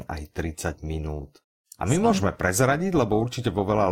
aj 30 minút. A my môžeme prezradiť, lebo určite vo veľa